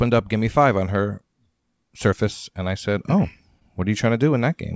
opened up Gimme Five on her Surface, and I said, "Oh, what are you trying to do in that game?"